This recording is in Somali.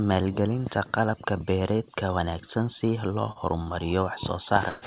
Maalgelinta qalab beereedka wanaagsan si loo horumariyo wax soo saarka.